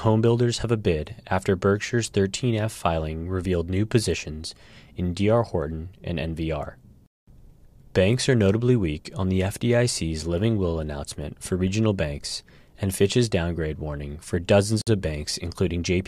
homebuilders have a bid after Berkshire's 13F filing revealed new positions in DR Horton and NVR. Banks are notably weak on the FDIC's living will announcement for regional banks and Fitch's downgrade warning for dozens of banks including JP